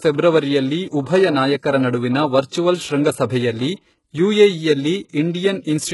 ಫೆಬ್ರವರಿಯಲ್ಲಿ, ಉಭಯ ನಾಯಕರ ನಡುವಿನ ವರ್ಚುವಲ್ ಶೃಂಗಸಭೆಯಲ್ಲಿ, ಯುಎಇಯಲ್ಲಿ ಇಂಡಿಯನ್